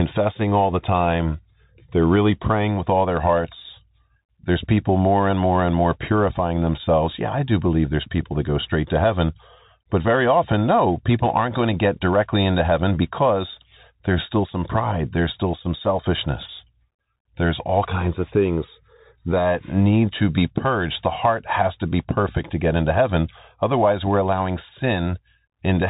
confessing all the time. They're really praying with all their hearts. There's people more and more and more purifying themselves. Yeah, I do believe there's people that go straight to heaven. But very often, no, people aren't going to get directly into heaven because there's still some pride, there's still some selfishness. There's all kinds of things that need to be purged. The heart has to be perfect to get into heaven. Otherwise, we're allowing sin into